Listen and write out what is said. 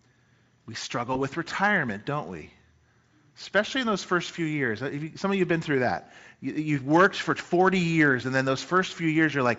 We struggle with retirement, don't we? Especially in those first few years. Some of you have been through that. You've worked for 40 years, and then those first few years, you're like,